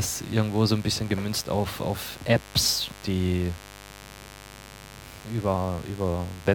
irgendwo so ein bisschen gemünzt auf, auf Apps, die über, über